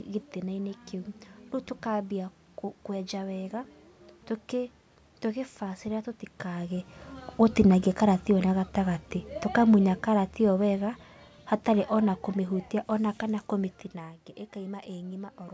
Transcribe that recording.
gĩtina-inĩ kĩũ. Rĩũ tũkambia kwenja wega, tũgĩ tũgĩbacĩrĩra tũtĩkae gũtinangia karati ĩyo na gatagatĩ. Tũkamunya karati ĩyo wega, hatarĩ ona kũmĩhutia kana ona kũmĩtinangia, ĩkauma ĩ ngima oro